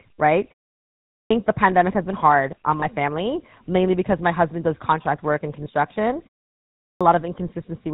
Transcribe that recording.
right so think the pandemic has been hard on my family mainly because my husband does contract work and construction so a lot of inconsistency